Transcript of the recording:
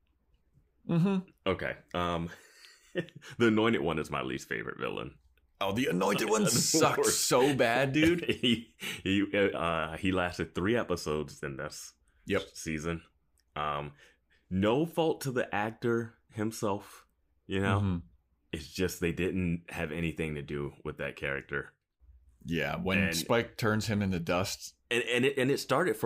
Mm-hmm. Okay. Um, the Anointed One is my least favorite villain. Oh, the Anointed One sucked so bad, dude. he he uh, he lasted three episodes in this yep. season. Um, no fault to the actor himself. You know, mm-hmm. it's just they didn't have anything to do with that character. Yeah, when and, Spike turns him into dust, and and it, and it started from